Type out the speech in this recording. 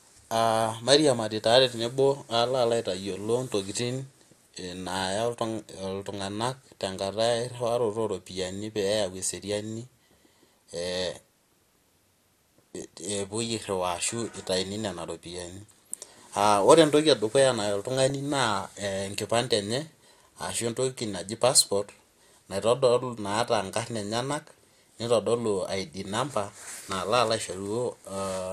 Aa mairiamari tenebo palo aitadol ntokitin naya ltunganak tenkata eriwaroto oropiyiani ee epuoi airiwaa ashu itauni ropiyani ore entoki naya ltunganak naa enkipande we ntoki naji passport naitodolu nkarn enyenak nalo aitodolu